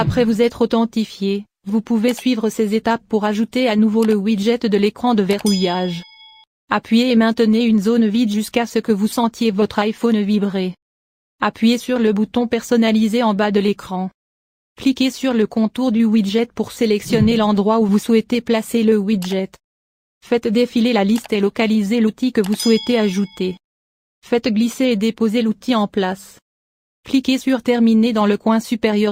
Après vous être authentifié, vous pouvez suivre ces étapes pour ajouter à nouveau le widget de l'écran de verrouillage. Appuyez et maintenez une zone vide jusqu'à ce que vous sentiez votre iPhone vibrer. Appuyez sur le bouton personnalisé en bas de l'écran. Cliquez sur le contour du widget pour sélectionner l'endroit où vous souhaitez placer le widget. Faites défiler la liste et localisez l'outil que vous souhaitez ajouter. Faites glisser et déposer l'outil en place. Cliquez sur Terminer dans le coin supérieur